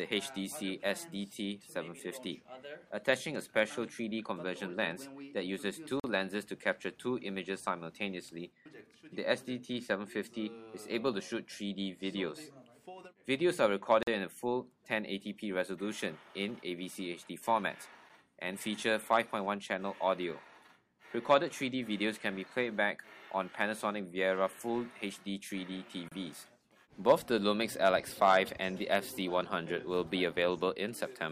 the HDC SDT750, attaching a special 3D conversion lens that uses two lenses to capture two images simultaneously. The SDT750 is able to shoot 3D videos. Videos are recorded in a full 1080p resolution in AVC HD format and feature 5.1 channel audio. Recorded 3D videos can be played back on Panasonic Viera Full HD 3D TVs. Both the Lumix LX5 and the FZ100 will be available in September,